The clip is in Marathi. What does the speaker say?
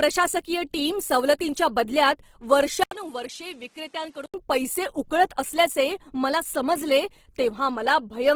प्रशासकीय टीम सवलतींच्या बदल्यात वर्षानुवर्षे विक्रेत्यांकडून पैसे उकळत असल्याचे मला समजले तेव्हा मला